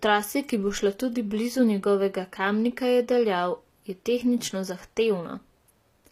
trasi, ki bo šla tudi blizu njegovega Kamnika, je dejal: 'Je tehnično zahtevna.